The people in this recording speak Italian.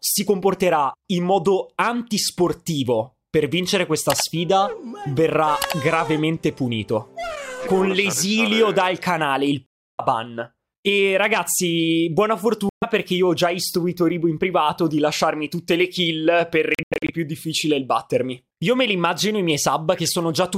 si comporterà in modo antisportivo per vincere questa sfida, verrà gravemente punito. Con l'esilio dal canale, il permaban. E ragazzi, buona fortuna perché io ho già istruito Ribu in privato di lasciarmi tutte le kill per rendervi più difficile il battermi. Io me li immagino i miei sub che sono già